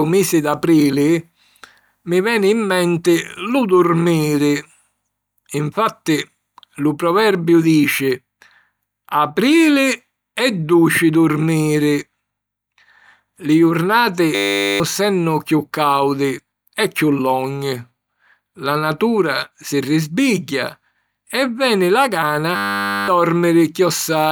misi d'aprili mi veni in menti lu durmiri. Infatti lu proverbiu dici: Aprili è duci durmiri. Li jurnati ssennu chiù càudi e chiù longhi, la natura si risbigghia e veni la gana dòrmiri chiossai.